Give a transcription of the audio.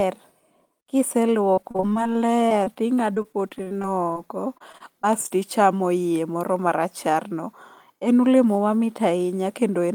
kiselwoko maler ting'ado poteno oko basto ichamo iye moro maracharno. En olemo mamit ahinya kendo en